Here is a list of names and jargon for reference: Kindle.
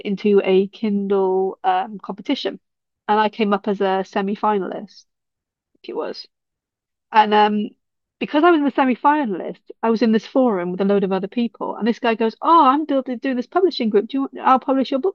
into a Kindle um competition, and I came up as a semi-finalist. I It was. And um, because I was in the semi-finalist, I was in this forum with a load of other people. And this guy goes, "Oh, I'm doing doing this publishing group. Do you want, I'll publish your book